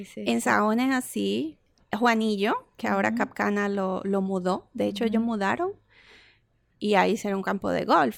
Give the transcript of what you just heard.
Saones así. Juanillo, que ahora Capcana lo, mudó. De hecho, ellos mudaron y ahí será un campo de golf.